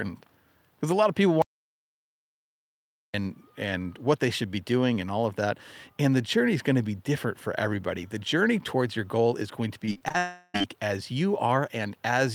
because a lot of people want and and what they should be doing and all of that and the journey is going to be different for everybody the journey towards your goal is going to be as unique as you are and as